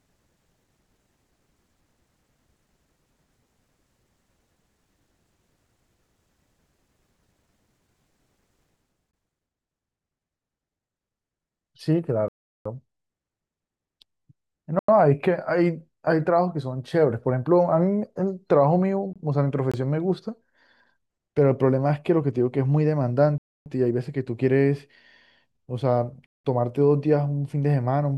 Sí, claro. No, hay que hay, hay trabajos que son chéveres. Por ejemplo, a mí el trabajo mío, o sea, mi profesión me gusta, pero el problema es que lo que te digo que es muy demandante y hay veces que tú quieres, o sea, tomarte dos días, un fin de semana, un